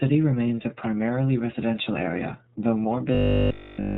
city remains a primarily residential area, though more business development is